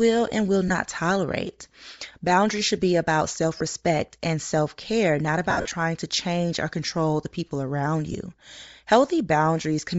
will and will not tolerate. Boundaries should be about self respect and self care, not about trying to change or control the people around you. Healthy boundaries